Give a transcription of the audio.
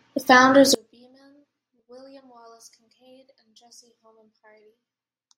The founders were Beeman, William Wallace Kincaid and Jesse Homan Pardee.